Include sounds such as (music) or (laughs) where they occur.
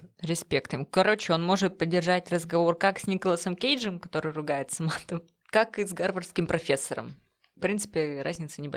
Респект им. Короче, он может поддержать разговор как с Николасом Кейджем, который ругается матом, (laughs) как и с гарвардским профессором. В принципе, разница